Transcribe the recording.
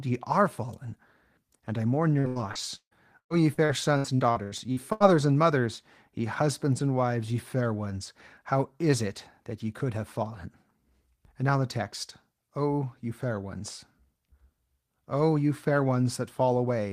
ye are fallen. And I mourn your loss. O ye fair sons and daughters, ye fathers and mothers, ye husbands and wives, ye fair ones, how is it that ye could have fallen? And now the text O you fair ones. O you fair ones that fall away,